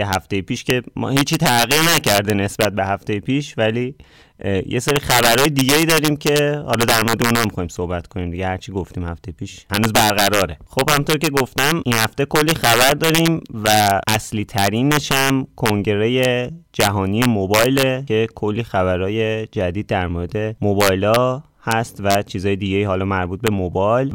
هفته پیش که ما هیچی تغییر نکرده نسبت به هفته پیش ولی یه سری خبرهای دیگه ای داریم که حالا در مورد اونا میخوایم صحبت کنیم دیگه هرچی گفتیم هفته پیش هنوز برقراره خب همطور که گفتم این هفته کلی خبر داریم و اصلی ترینش هم کنگره جهانی موبایله که کلی خبرهای جدید در مورد موبایلا هست و چیزای دیگه حالا مربوط به موبایل